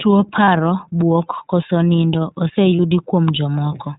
Tuo paro, buok, koso nindo ose yudi kuom jomoko.